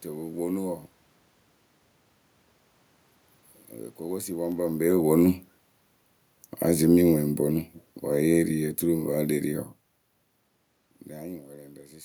tɨ pɨ ponu wǝǝ, okokosipɔŋpǝ ŋpee o wǝ pɔnu. Wǝ́ azimii ŋwe ŋ ponu ŋlë yée ri wǝǝ tɨ wǝǝ te ti yo anyɩŋ wɛlɛŋrǝ